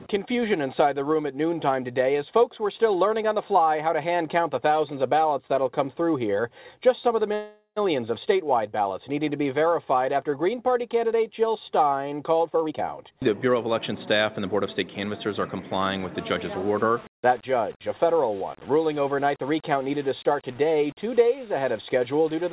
Confusion inside the room at noontime today as folks were still learning on the fly how to hand count the thousands of ballots that'll come through here. Just some of the millions of statewide ballots needing to be verified after Green Party candidate Jill Stein called for a recount. The Bureau of Election staff and the Board of State Canvassers are complying with the judge's order. That judge, a federal one, ruling overnight the recount needed to start today, two days ahead of schedule due to the tight